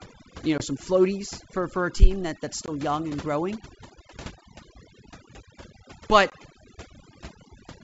you know, some floaties for, for a team that, that's still young and growing. But,